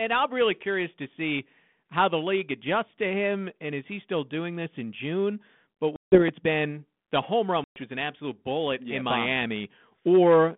I'm really curious to see how the league adjusts to him, and is he still doing this in June? But it's been the home run, was an absolute bullet yeah, in Miami, bomb or